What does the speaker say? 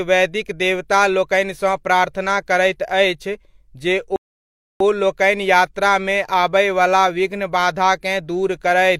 वैदिक देवता लोकनिसँ प्रार्थना करैत अछि जे ओलोकनि यात्रामे आबयवला विघ्न बाधाकेँ दूर करथि।